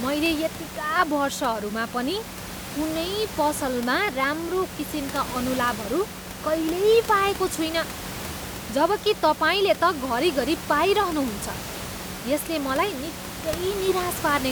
मैले यतिका वर्षहरूमा पनि कुनै पसलमा राम्रो किसिमका अनुलाभहरू कहिल्यै पाएको छुइनँ, जब कि तपाईँले त घरी घरी पाइरहनु हुन्छ, यसले मलाई निकै निराश पार्ने